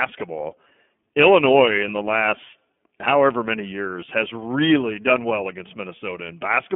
basketball, Illinois in the last however many years has really done well against Minnesota in basketball.